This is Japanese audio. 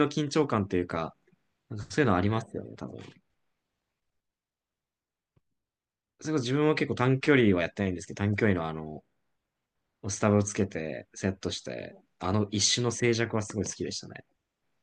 の緊張感というか、なんかそういうのありますよね、多分。それこそ自分は結構短距離はやってないんですけど、短距離のあの、スタバをつけて、セットして、あの一種の静寂はすごい好きでしたね。